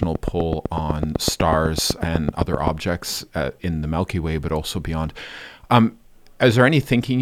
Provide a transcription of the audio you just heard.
pull on stars and other objects uh, in the Milky Way, but also beyond. Um, is there any thinking